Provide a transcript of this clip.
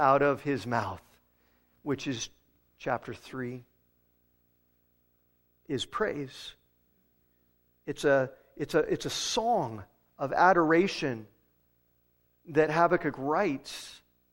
out of his mouth, which is chapter 3, is praise. It's a, it's a, it's a song of adoration that Habakkuk writes.